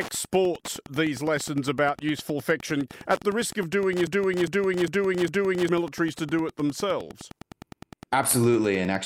export these lessons about useful fiction? At the risk of doing militaries to do it themselves? Absolutely. And actually,